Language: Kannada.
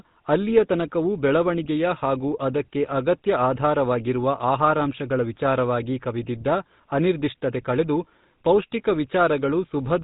ಅಲ್ಲಿಯ ತನಕವೂ ಬೆಳೆವಣಿಗೆಯ ಹಾಗೂ ಅದಕ್ಕೆ ಅಗತ್ಯ ಆಧಾರವಾಗಿರುವ ಆಹಾರಾಂಶಗಳ ವಿಚಾರವಾಗಿ ಕವಿದಿದ್ದ ಅನಿರ್ದಿಷ್ಟತೆ ಕಳೆದು ಪೌಷ್ಟಿಕ ವಿಚಾರಗಳು ಸುಭದ್ರ